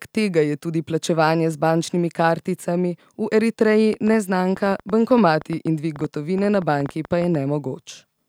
tega je tudi plačevanje z bančnimi karticami v Eritreji neznanka, bankomati in dvig gotovine na banki pa je nemogoč.